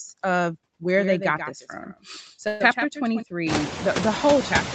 of where they got this from. So, chapter 23, the, the whole chapter